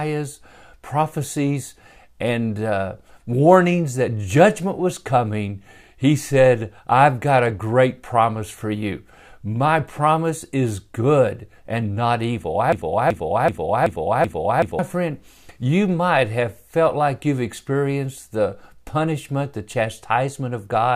prophecies and uh, warnings that judgment was coming, he said, I've got a great promise for you. My promise is good and not evil. I have friend, you might have felt like you've experienced the punishment, the chastisement of God,